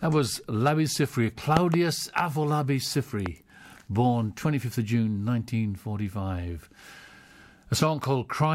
That was Labi Siffre, Claudius Afolabi Siffre, born 25th of June 1945. A song called